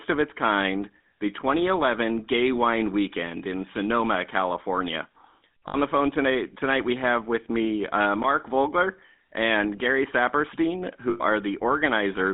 of its kind, the 2011 Gay Wine Weekend in Sonoma, California. On the phone tonight, tonight we have with me uh, Mark Vogler and Gary Saperstein, who are the organizers